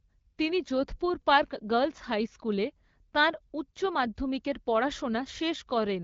তিনি Jodhpur park girls high স্কুলে তাঁর উচ্চ মাধ্যমিকের পড়াশোনা শেষ করেন।